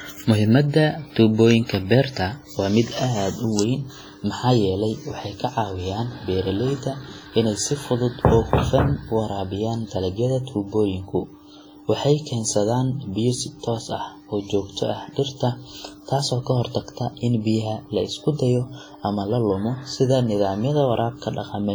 Muhimadda tubooyinka beerta waa mid aad u weyn maxaa yeelay waxay ka caawiyaan beeraleyda inay si fudud oo hufan u waraabiyaan dalagyada tubooyinku waxay keensadaan biyo si toos ah oo joogto ah dhirta taasoo ka hortagta in biyaha la iska daayo ama la lumo sida nidaamyada waraabka dhaqameed